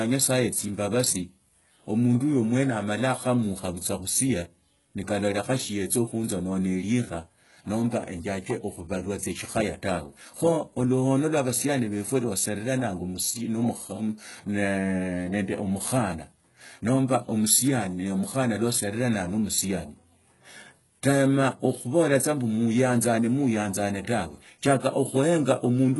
nyasaye tsimbabasi omundu huyo mwene amola akhakha butswa husiye nakalolekha shietsia khunzinonela erika nomba enjiake okhubalwa tsia sikhaya tawe kho olukhono lwa abasiani befwe lwa osererenanga nende omukhana nomba omusiani na omukhana lwa osererenanga na omusiani tama okihubula tsa muyanzane muyanzane tawe chiaka khuenda